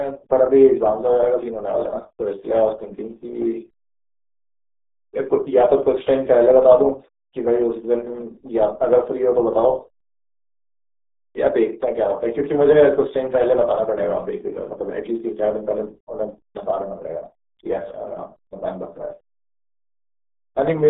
हैं पर अभी एग्जाम्स वगैरह का सीन होने वाला है ना तो इसलिए आई वाज थिंकिंग कि या, कु- या तो कुछ टाइम पहले बता दूँ कि भाई उस दिन या अगर फ्री हो तो बताओ या देखते हैं क्या होता है क्योंकि मुझे कुछ टाइम पहले बताना पड़ेगा बेसिकली मतलब एटलीस्ट तीन चार दिन पहले उन्हें बता देना पड़ेगा कि यार प्लान हाँ, नहीं मेरी